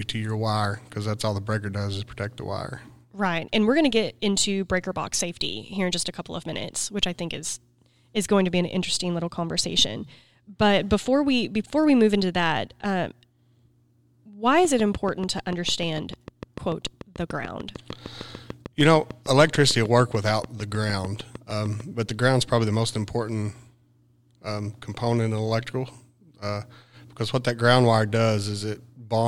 to your wire because that's all the breaker does is protect the wire. Right. And we're going to get into breaker box safety here in just a couple of minutes, which I think is is going to be an interesting little conversation. But before we before we move into that, uh, why is it important to understand quote the ground? You know, electricity will work without the ground, um, but the ground's probably the most important um, component in electrical uh, because what that ground wire does is it bonds